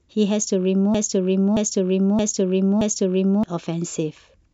he has to remove offensive